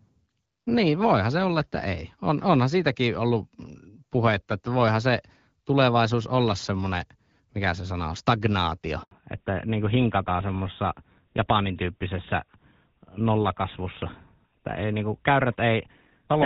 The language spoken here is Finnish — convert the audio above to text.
Niin, voihan se olla, että ei. On, onhan siitäkin ollut puhetta, että voihan se tulevaisuus olla semmoinen, mikä se sana on, stagnaatio. Että niin kuin hinkataan semmoisessa Japanin tyyppisessä nollakasvussa. Että ei niin kuin, käyrät ei...